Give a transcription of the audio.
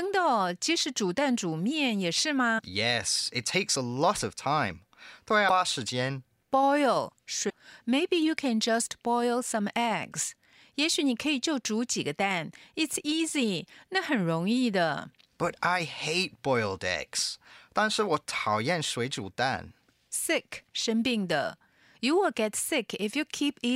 真的哦，即使煮蛋煮面也是吗？Yes, it takes a lot of time. 对花时间。Boil 水Maybe you can just boil some eggs. 也许你可以就煮几个蛋，It's easy，那很容易的。But I hate boiled eggs，但是我讨厌水煮蛋。Sick，生病的。You will get sick if you keep